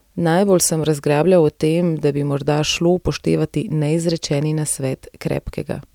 Najbolj sem razglabljal o tem, da bi morda šlo upoštevati neizrečeni nasvet Krepkega.